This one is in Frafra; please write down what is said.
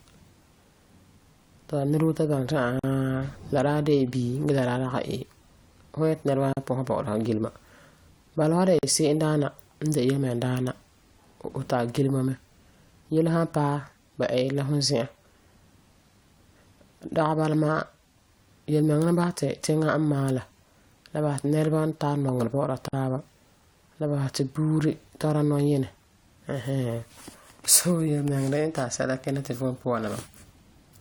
sa ti nɛrewoo ta baŋɛ ti ãa haa, la de la B gee la daa dagi A. Fu wan nyɛ ti nɛreba pɔsɛ bɔ'ɔra fu gilema. Bala fu san dɛna se'em daana n de yelemɛŋedaana, fu tari gilema mɛ. Yele san paɛ ba eeri la fum zi'an. Dagi bala ma'a. Yelemɛŋɛrɛ la basɛ ti tiŋa n maala. La basɛ ti nɛreba n tara nɔŋerɛ bɔ'ɔra taaba. La basɛ ti buuri tara nɔyinɛ ɛɛn hɛɛn. Soo, yelemɛŋɛrɛ n tari sɛla kina tu zom puan na n bala.